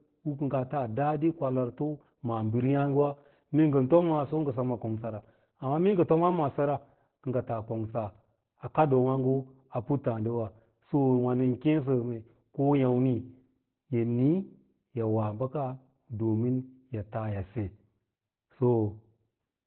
u kɚ nga taa dali kwalanrito maatiriyààgewa, mee ngɚn tom maaso ngɚ taa kongsa ra, amma mee ngɚ tom aa maasora kɚ ngɚ taa kengaa a kaɗoowààgo puttààdiwa so wà nɚn kêê sɚ ko yàmni mee yi nii yi wa bɚka dom mee yi taa yise so.